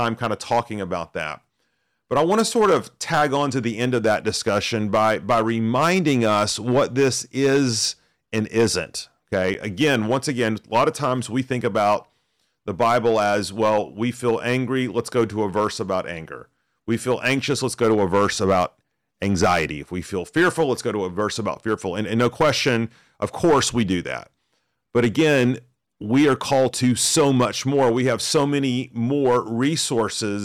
time kind of talking about that. But I want to sort of tag on to the end of that discussion by, by reminding us what this is and isn't. Okay. Again, once again, a lot of times we think about the Bible as well, we feel angry. Let's go to a verse about anger we feel anxious, let's go to a verse about anxiety. If we feel fearful, let's go to a verse about fearful. And, and no question, of course, we do that. But again, we are called to so much more. We have so many more resources